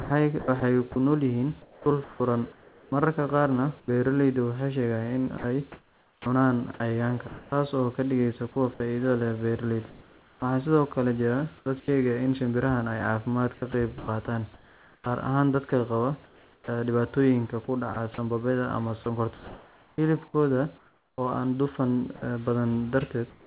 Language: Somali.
waxay ku noolyihiin dhul furan, mararka qaarna beeraleydu waxay sheegaan in ay cunaan cayayaanka, taas oo ka dhigaysa kuwo faa'iido leh beeraleyda. Waxaa sidoo kale jira dad sheegaya in shinbirahan ay caafimaadka ka qeyb qaataan, gaar ahaan dadka qaba dhibaatooyinka ku dhaca sambabada ama sonkorta, hilibkooda oo aan dufan badnayn darteed.